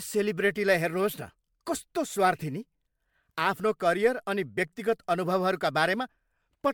सेलिब्रेटीलाई हेर्नुहोस् न, कस्तो स्वार्थी नि? आफ्नो करियर अनि व्यक्तिगत अनुभवहरूका बारेमा